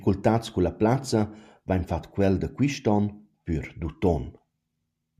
difficultats culla plazza vain fat quel da quist on pür d’utuon.